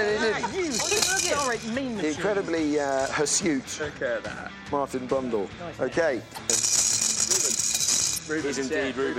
Incredibly uh, hirsute. Look at that. Martin Brundle. Okay, Rubens. It is indeed yeah.